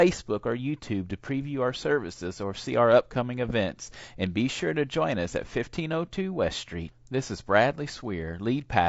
Facebook or YouTube to preview our services or see our upcoming events. And be sure to join us at 1502 West Street. This is Bradley Sweer, lead